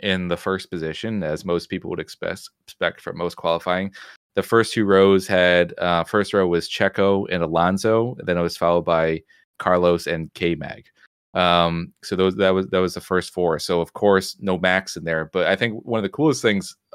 in the first position, as most people would expect, expect from most qualifying. The first two rows had uh, first row was Checo and Alonso, and then it was followed by Carlos and K Mag. Um, so those that was that was the first four. So of course, no Max in there. But I think one of the coolest things